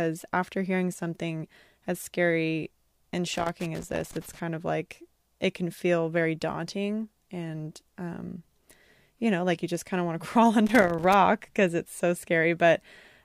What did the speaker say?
because after hearing something as scary and shocking as this, it's kind of like it can feel very daunting and, um, you know, like you just kind of want to crawl under a rock because it's so scary. But